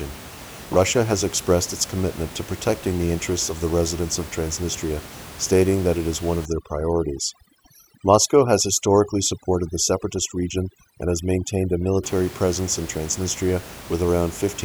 Russia has expressed its commitment to protecting the interests of the residents of Transnistria, stating that it is one of their priorities. Moscow has historically supported the separatist region and has maintained a military presence in Transnistria with around 1,500